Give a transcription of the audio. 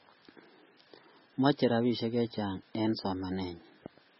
meche rubishek chechang eng somanenyin